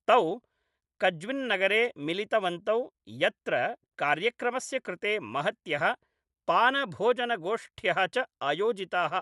तौ कज्विन्नगरे मिलितवन्तौ यत्र कार्यक्रमस्य कृते महत्यः पानभोजनगोष्ठ्यः च आयोजिताः